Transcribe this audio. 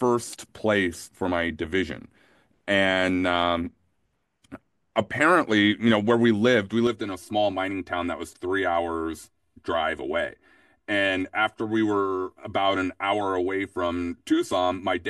first place for my division. And um, apparently, you know, where we lived, we lived in a small mining town that was three hours drive away. And after we were about an hour away from Tucson, my